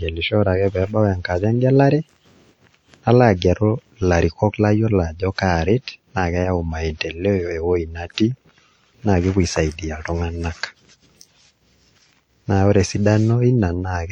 agelisho ore ake pee ebau enkata engelare nalo agelu ilarriko layiolo ajo kaaret naa keyau maendeleo ewuei natii naa kepuo aisaidia iltung'anak naa ore esidanu ina naa